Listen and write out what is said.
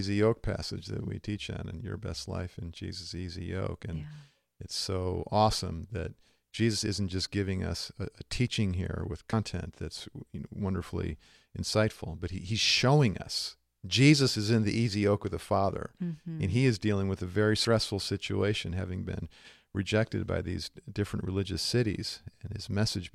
easy yoke passage that we teach on in your best life in jesus easy yoke and yeah. it's so awesome that jesus isn't just giving us a, a teaching here with content that's you know, wonderfully insightful but he, he's showing us jesus is in the easy yoke with the father mm-hmm. and he is dealing with a very stressful situation having been rejected by these different religious cities and his message